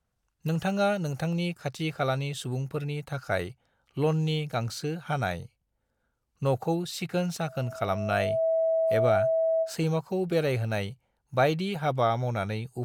नोंथाङा नोंथांनि खाथि-खालानि सुबुंफोरनि थाखाय लननि गांसो हानाय, नखौ सिखोन-साखोन खालामनाय, एबा सैमाखौ बेरायहोनाय बायदि हाबा मावनानै